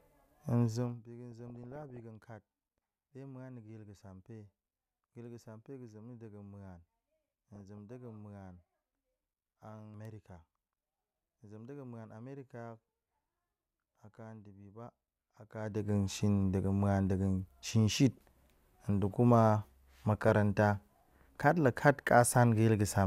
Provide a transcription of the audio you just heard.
Nzem, biga̱n zem ɗin la a bi gəkat ɗe hen muen yi gəyil ga̱sampe yil ga̱sampe ga̱zem na̱ dega̱n muan, hen zem dega̱n muan a amerika, hen zem dega̱ muan amerika hok a ka nda̱ bi ba, aka dega̱n shin dega̱ muan shin shit nda̱ kuma makaranta, kat ba kat kasan ga̱yil ga̱sampe,